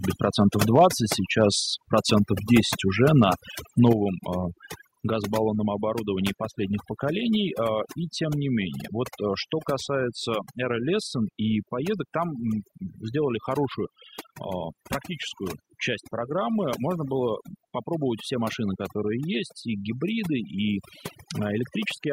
быть, процентов 20, сейчас процентов 10 уже на новом газобаллонном оборудовании последних поколений. А, и тем не менее, вот а, что касается эры Лессен и поездок, там сделали хорошую а, практическую часть программы. Можно было попробовать все машины, которые есть, и гибриды, и электрические